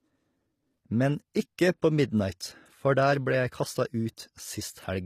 Men IKKE på Midnight, for der ble jeg kasta ut sist helg.